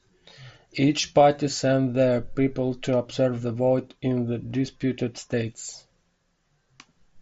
Each party sent their people to observe the vote in the disputed states.